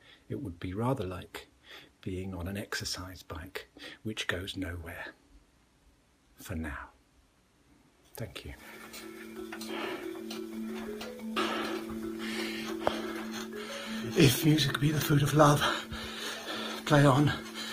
It would be rather like being on an exercise bike which goes nowhere for now. Thank you. If music be the food of love, play on.